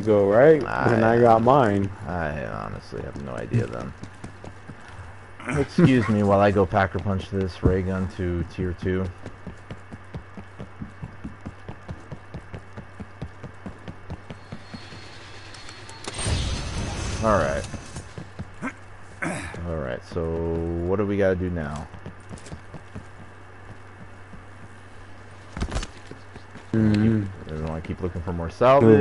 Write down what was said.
ago, right? I, I got mine. I honestly have no idea then. Excuse me while I go pack a punch this ray gun to tier 2. Alright. Alright, so what do we gotta do now? Mm mm-hmm. Do you want to keep looking for more salvage? Move